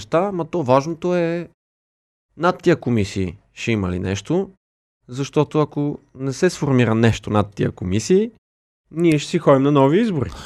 неща, ма то важното е над тия комисии ще има ли нещо, защото ако не се сформира нещо над тия комисии, ние ще си ходим на нови избори.